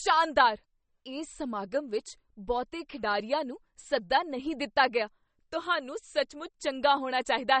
ਸ਼ਾਨਦਾਰ! ਇਸ ਸਮਾਗਮ ਵਿੱਚ ਬਹੁਤੇ ਖਿਡਾਰੀਆਂ ਨੂੰ ਸੱਦਾ ਨਹੀਂ ਦਿੱਤਾ ਗਿਆ। ਤੁਹਾਨੂੰ ਸੱਚਮੁੱਚ ਚੰਗਾ ਹੋਣਾ ਚਾਹੀਦਾ